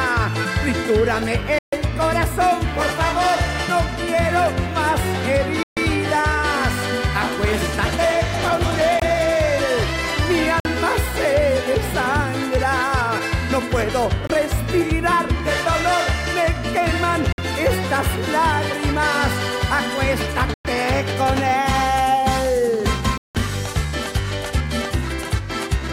tristúrame el corazón, por favor, no quiero más heridas. Acuéstate con él, mi alma se desangra, no puedo respirar las lágrimas, acuéstate con él.